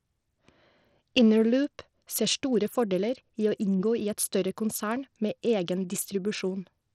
Innerloop ser store fordeler i å inngå i et større konsern med egen distribusjon.